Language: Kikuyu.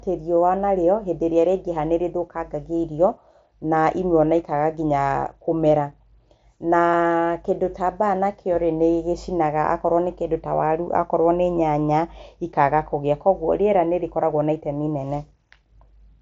atĩ rĩũwa narĩo rĩrĩa rĩaingĩha nĩrĩthũkangagia irio na imwe rĩmwe ikaga nginya kũmera. Na kĩndũ ta mbaa nakĩo nĩgĩcinaga akorwo nĩ kĩndũ ta waru akorwo nĩ nyanya ikaga kũgĩa koguo rĩera nĩrĩkoragwo na itemi inene.